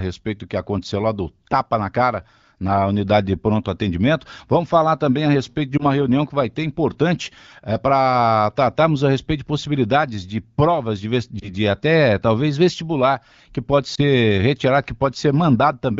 respeito do que aconteceu lá do tapa na cara na unidade de pronto atendimento. Vamos falar também a respeito de uma reunião que vai ter importante é, eh, para tratarmos a respeito de possibilidades de provas, de, de, de até talvez vestibular, que pode ser retirado, que pode ser mandado também